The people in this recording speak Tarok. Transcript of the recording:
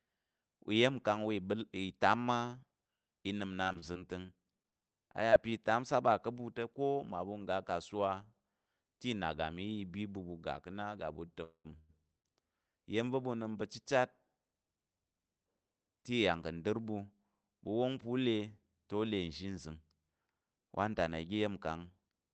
iya̱mkang wa ìtam ma i nəm nnap zəngtəng iya pa ìtam saba ka bu te ko ma bu ka ga kasuwa te inagam i nya i bi bu bu ga ka na i təm iya̱m va bu nəm pa̱ chichat te yang ka dər ɓu ɓu wan pa lə te lə n zhi nzəng wan ta na iya̱mkang